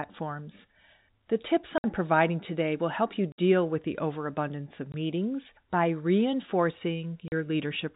platforms. The tips I'm providing today will help you deal with the overabundance of meetings by reinforcing your leadership